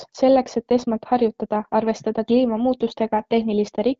selleks et esmalt harjutada, arvestada kliimamuutustega, tehniliste